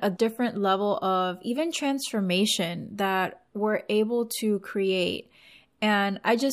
a different level of even transformation that we're able to create. And I just